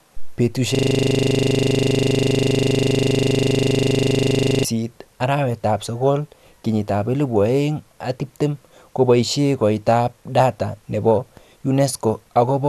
Betushekab 8 arawetab sokol,2020,kobishe koiteab data nebo UNESCO akobo